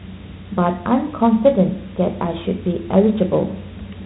but I'm confident that I should be eligible